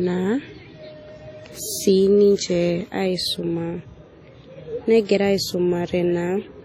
naa siininche aisuma negira aisumare naa